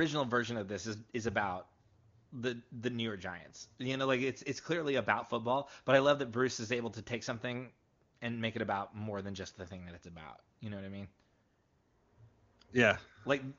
original version of this is is about the the newer Giants. You know, like it's it's clearly about football. But I love that Bruce is able to take something and make it about more than just the thing that it's about. You know what I mean? Yeah. Like